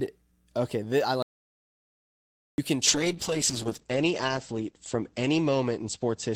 Okay, th- I like You can trade places with any athlete from any moment in sports